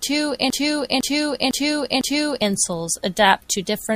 Two insoles adapt to different